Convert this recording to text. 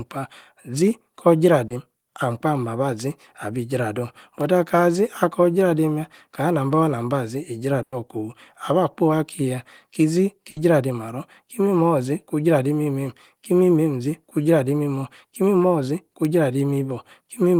kpah, ȝi!-kor jradim. ahm-kpo. mabaȝi mabi-jrador. but-akah-ȝi akor-jradim-yah. kana-nam-nayor. nam-naȝi i-jrador kofu? Aba-kpoi akiyah. kiȝi-ki-Jradi-maror. ki-imimor ȝi kjradi imimeim. ki-imimemi-ȝi ku Jradi imimor ki-imimor-ȝi ku-jradi mibuor.